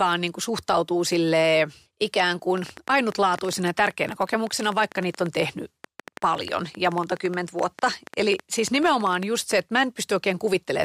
niin kuin suhtautuu sille ikään kuin ainutlaatuisena ja tärkeänä kokemuksena, vaikka niitä on tehnyt paljon ja monta kymmentä vuotta. Eli siis nimenomaan just se, että mä en pysty oikein kuvittelemaan,